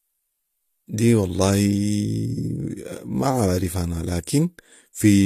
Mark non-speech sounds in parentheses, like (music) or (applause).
دي والله (hesitation) ما عارف انا لكن في